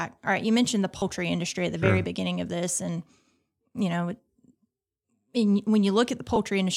back. All right, you mentioned the poultry industry at the sure. very beginning of this and you know, in, when you look at the poultry industry,